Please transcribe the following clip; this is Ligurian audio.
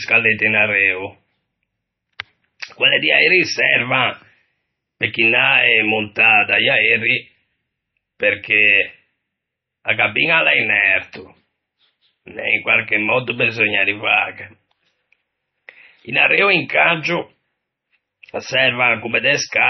scalette in areo? Quelle di aeri servan pe chinâ e montâ da-i aeri, perché a gabiña a l'é in erto, e in quarche mòddo beseugna arrivâghe; in areo incangio servan comme de